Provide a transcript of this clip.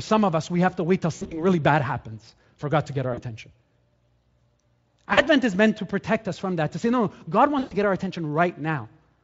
some of us, we have to wait till something really bad happens for God to get our attention. Advent is meant to protect us from that, to say, no, no God wants get our attention right now.